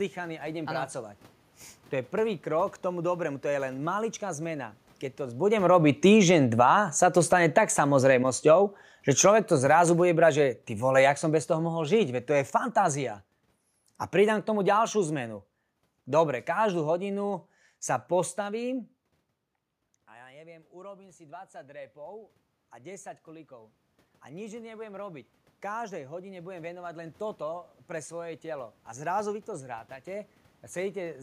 rozdýchaný a idem ano. pracovať. To je prvý krok k tomu dobrému, to je len maličká zmena. Keď to budem robiť týždeň, dva, sa to stane tak samozrejmosťou, že človek to zrazu bude brať, že ty vole, jak som bez toho mohol žiť, veď to je fantázia. A pridám k tomu ďalšiu zmenu. Dobre, každú hodinu sa postavím a ja neviem, urobím si 20 repov a 10 kolikov. A nič nebudem robiť každej hodine budem venovať len toto pre svoje telo. A zrazu vy to zrátate, sedíte